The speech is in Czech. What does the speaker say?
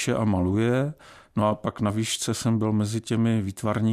a maluje, no a pak na výšce jsem byl mezi těmi výtvarníky,